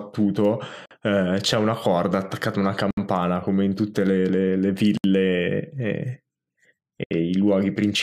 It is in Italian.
battuto, eh, c'è una corda attaccata a una campana, come in tutte le, le, le ville e, e, i luoghi